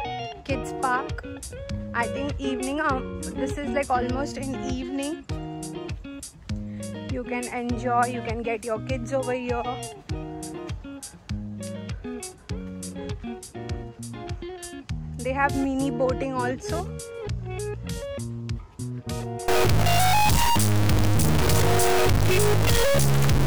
kids park i think evening um, this is like almost an evening you can enjoy you can get your kids over here they have mini boating also